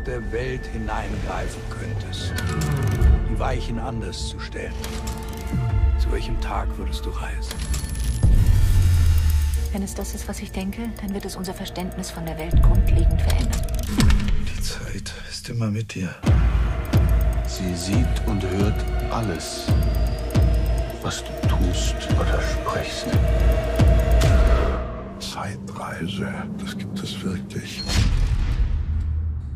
der Welt hineingreifen könntest, die Weichen anders zu stellen, zu welchem Tag würdest du reisen? Wenn es das ist, was ich denke, dann wird es unser Verständnis von der Welt grundlegend verändern. Die Zeit ist immer mit dir. Sie sieht und hört alles, was du tust oder sprichst. Zeitreise, das gibt es wirklich.